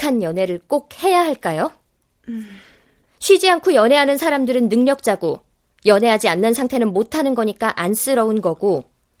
연애를 꼭 해야 할까요? 음. 쉬지 않고 연애하는 사람들은 능력자고, 연애하지 않는 상태는 못하는 거니까 안쓰러운 거고,